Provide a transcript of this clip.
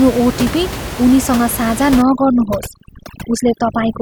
OTP उनीसँग साझा नगर्नुहोस्। उसले तपाईँको